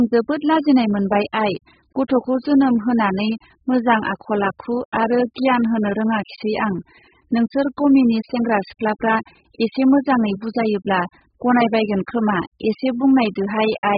जोबोद लाजिनाय मोनबाय आई गथखौ जोनोम होनानै मोजां आखल आखु आरो गियान होनो रोङाखिसै आं! नोंसार गमिनि सेंग्रा सिख्लाफ्रा एसे मोजाङै बुजायोब्ला गनाय बायगोन खोमा एसे बुंनायदो हाय आई.